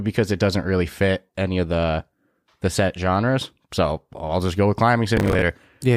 because it doesn't really fit any of the the set genres. So I'll just go with climbing simulator. Yeah,